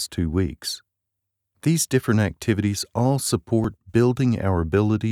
two weeks. These different activities all support building our abilities